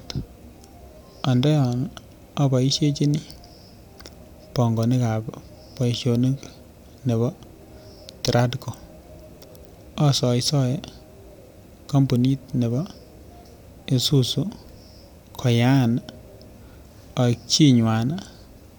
ando yon aboisiechini pongonikab boisionik nebo Tradco asaisae kompunit nebo Isuzu koyaan aek chinywan